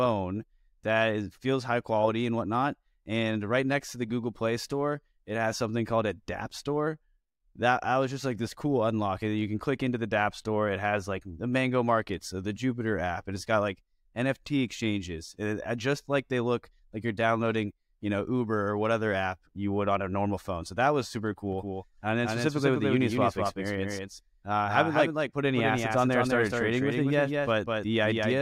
phone that is, feels high quality and whatnot, and right next to the Google Play Store, it has something called a dApp Store. That I was just like this cool unlock. You can click into the dApp Store. It has like the Mango Markets, so the Jupiter app, and it's got like NFT exchanges, it, just like they look like you're downloading, you know, Uber or what other app you would on a normal phone. So that was super cool. And then specifically with the Uniswap experience, I uh, haven't like put any assets on there started trading with it yet, but the idea